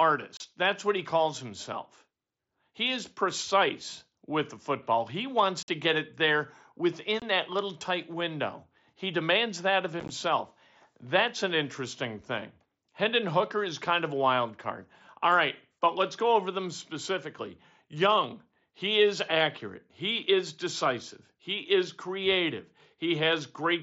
artist. That's what he calls himself. He is precise with the football. He wants to get it there within that little tight window. He demands that of himself. That's an interesting thing. Hendon Hooker is kind of a wild card. All right, but let's go over them specifically. Young, he is accurate. He is decisive. He is creative. He has great